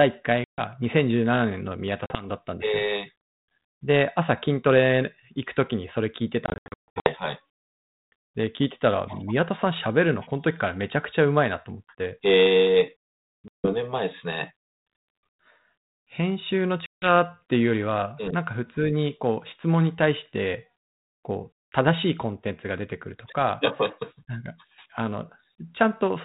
第1回が2017年の宮田だったんですよ。えー、で、朝筋トレ行くときにそれ聞いてたんですよ、僕。はいはい、で、聞いてたら、宮田さん喋るの、この時からめちゃくちゃうまいなと思って。へえー、年前ですね。編集の力っていうよりは、うん、なんか普通にこう質問に対して、こう、正しいコンテンツが出てくるとか、なんか、あの、ちゃんとそ